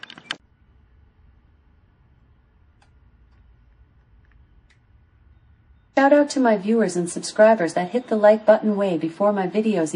to my viewers and subscribers that hit the like button way before my video's